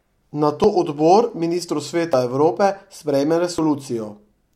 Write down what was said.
Nato Odbor ministrov Sveta Evrope sprejme resolucijo.